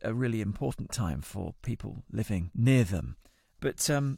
a really important time for people living near them. But um,